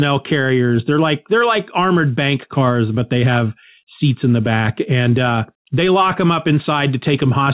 carriers they're like they're like armored bank cars but they have seats in the back and uh, they lock them up inside to take them hostage